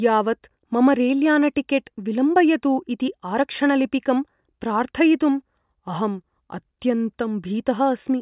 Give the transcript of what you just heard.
यावत् मम रैल्यानटिकेट् विलम्बयतु इति आरक्षणलिपिकं प्रार्थयितुं अहं अत्यन्तं भीतः अस्मि।